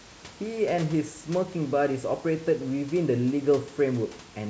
he and his smirking buddies operate within the legal framework and